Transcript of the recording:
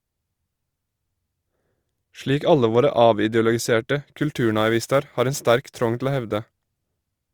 Slik alle våre avideologiserte kulturnaivistar har ein sterk trong til å hevde.